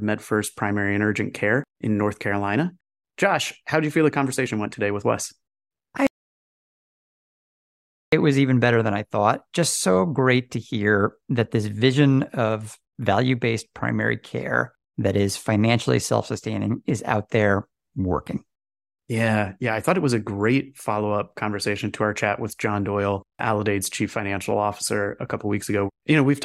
MedFirst Primary and Urgent Care in North Carolina. Josh, how do you feel the conversation went today with Wes? I it was even better than I thought. Just so great to hear that this vision of value based primary care that is financially self sustaining is out there working. Yeah. Yeah. I thought it was a great follow up conversation to our chat with John Doyle, Aledade's chief financial officer, a couple weeks ago. You know, we've